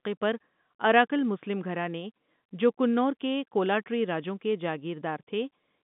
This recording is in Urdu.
پر اراکل مسلم گھرانے, جو کننور کے کولاٹری راجوں کے جاگیردار تھے،